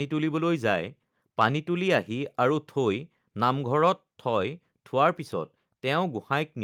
তুলিবলৈ যায় পানী তুলি আহি আৰু থৈ নামঘৰত থয় থোৱাৰ পিছত তেওঁ গোঁসাইক